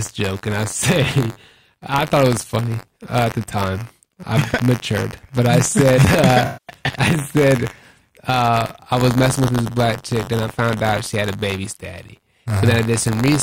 joke, and I say, I thought it was funny uh, at the time. I've matured, but I said, uh, I said, uh, I was messing with this black chick. Then I found out she had a baby's daddy. Uh-huh. But then I did some